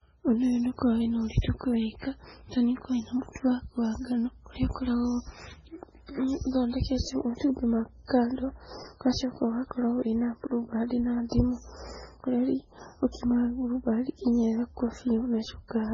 Ũndũ ũyũ ndũkoragwo wĩna ũritũ kũwĩka, bata nĩũkorwo wĩna mũtu waku wa ngano, kũrĩa ũkoragwo ũthondekete matumbĩ maku kando, ũgacoka ũgakorwo wĩna mburumbandi na ndimũ, kũrĩa ũkimaga mburumbandi nginya ĩgakua biũ, na cukari.